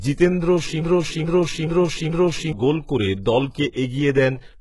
জিতেন্দ্র সিংয়ের গোল করে দলকে এগিয়ে দেন